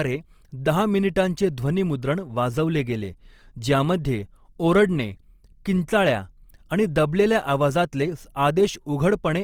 दहा मिनिटांचे ध्वनीमुद्रण वाजवले गेले, ज्यामध्ये ओरडणे, किंचाळ्या आणि दबलेल्या आवाजातले आदेश उघडपणे